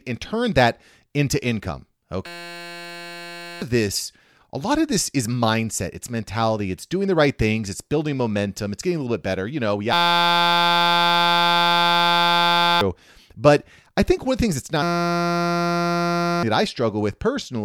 and turn that into income. Okay. of this, a lot of this is mindset, it's mentality, it's doing the right things, it's building momentum, it's getting a little bit better, you know, yada, true. But I think one of the things that's not that I struggle with personally